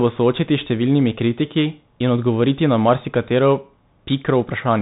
bo soočiti s številnimi kritiki in odgovoriti na marsikatero pikro vprašanje.